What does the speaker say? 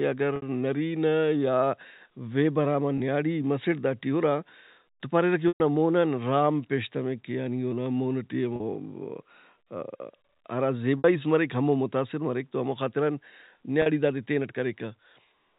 کہ اگر نرینہ یا وے براما نیاڑی مسڑ داٹی ہُرا توپاریرہ کہ اونا مون ان رام پیش تمک یعنی اونامون ئٹی ہمو ا-ا- ہرازیبائیِس مریک ہمو متاثر مریک۔ تو ہمو خاطران نیاڑی دادے تینٹ کریکہ۔